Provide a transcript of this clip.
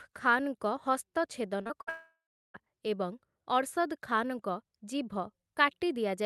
ଖାନ୍‌ଙ୍କ ହସ୍ତ ଛେଦନ ଏବଂ ଅର୍‌ସଦ ଖାନଙ୍କ ଜିଭ କାଟି